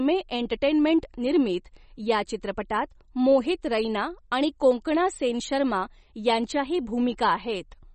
M entertainment निर्मित, या चित्रपटात मोहित रैना आणि कोंकणा सेन शर्मा यांच्याही भूमिका आहेत.